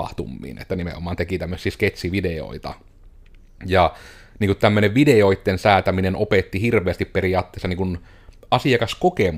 lanitapahtumiin, että nimenomaan teki tämmöisiä sketsivideoita. Ja niin kuin tämmöinen videoiden säätäminen opetti hirveästi periaatteessa niin kuin asiakaskokemusasioita